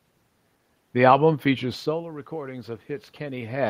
The album features solo re-recordings of hits Kenny had